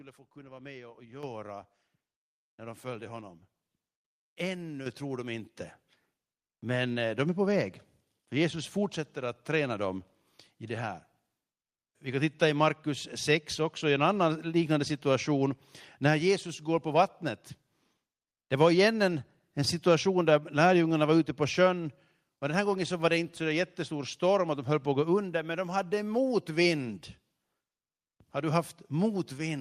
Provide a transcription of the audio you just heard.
få kunna vara med och göra när de följde honom. Ännu tror de inte, men eh, de är på väg. För Jesus fortsätter att träna dem i det här. Vi kan titta i Markus 6 också, i en annan liknande situation, när Jesus går på vattnet. Det var igen en, en situation där lärjungarna var ute på sjön, och den här gången så var det inte så jättestor storm att de höll på att gå under, men de hade motvind. Har du haft motvind